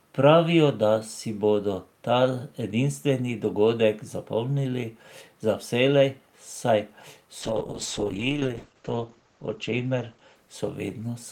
Pravijo, da si bodo ta edinstveni dogodek zapomnili za vselej, saj so osvojili to, o čemer so vedno